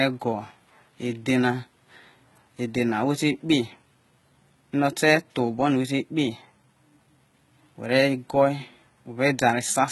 go edhe na, edhe na we te kpei ino ote tho we obo no we ta kpei we re g̱o̱e were de̱ eware